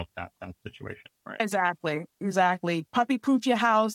that, that situation. Right. Exactly. Exactly. Puppy proof your house,